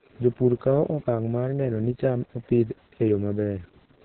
Jopur kawo okang' mar neno ni cham opidh e yo maber.